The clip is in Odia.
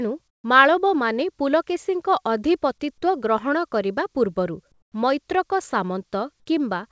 ମାଳବମାନେ ପୁଲକେଶୀଙ୍କ ଅଧିପତିତ୍ୱ ଗ୍ରହଣ କରିବା ପୂର୍ବରୁ ମୈତ୍ରକ ସାମନ୍ତ କିମ୍ବା